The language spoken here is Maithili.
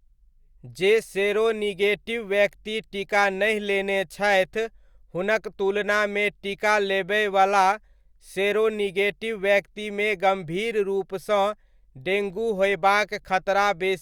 जे सेरोनिगेटिव व्यक्ति टीका नहि लेने छथि हुनक तुलनामे टीका लेबयवला सेरोनिगेटिव व्यक्तिमे गम्भीर रूपसँ डेङ्गू होयबाक खतरा बेसी